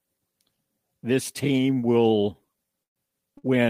this team will win